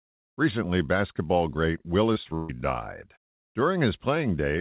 Recently, basketball great Willis Reed died. During his playing days,